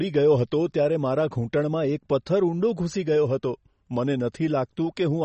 ગયો હતો ત્યારે મારા ઘૂંટણમાં એક પથ્થર ઊંડો ઘુસી ગયો હતો. મને નથી લાગતું કે હું